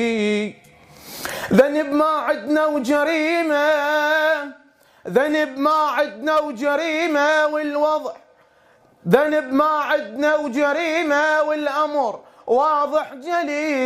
ذنب ما عدنا وجريمة ذنب ما عدنا وجريمة والوضع ذنب ما عدنا وجريمة والأمر واضح جلي